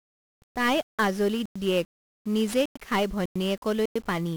তাই আঁজলি দিয়েক নিজে খাই ভনীয়েকলৈ পানী